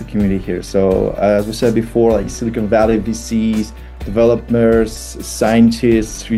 community here. So uh, as we said before, like Silicon Valley VCs, developers, scientists,